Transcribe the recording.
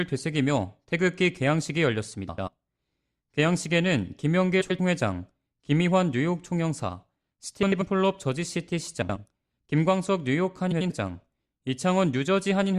되새기며 태극기 개항식이 열렸습니다. 개항식에는 김영길 총회장, 김희환 뉴욕 총영사, 스티븐 폴롭 저지시티 시장, 김광석 뉴욕 한인회장, 이창원 뉴저지 한인회장